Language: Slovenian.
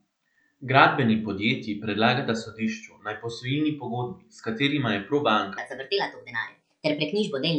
Gradbeni podjetji predlagata sodišču, naj posojilni pogodbi, s katerima je Probanka zavrtela tok denarja, ter preknjižbo